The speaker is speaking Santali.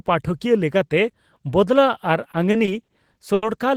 ᱯᱟᱴᱷᱠᱤᱭᱟᱹ ᱞᱮᱠᱟᱛᱮ ᱵᱚᱫᱞᱟ ᱟᱨ ᱟᱫᱢᱤ ᱥᱚᱲᱚᱠᱟ